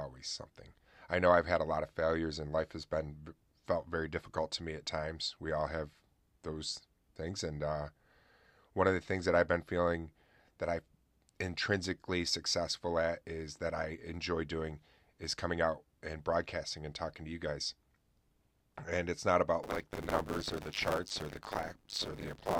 always something. I know I've had a lot of failures, and life has been felt very difficult to me at times. We all have those things, and uh, one of the things that I've been feeling that I intrinsically successful at is that I enjoy doing is coming out and broadcasting and talking to you guys. And it's not about like the numbers or the charts or the claps or the applauds